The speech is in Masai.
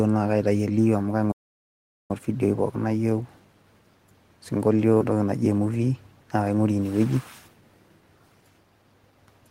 naa kaing'or evidioi pooki nayieu osingolio ashu movies naing'or.